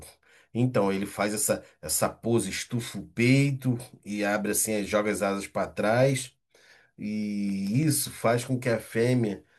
então ele faz essa essa pose, estufa o peito e abre assim, joga as asas para trás. E isso faz com que a fêmea,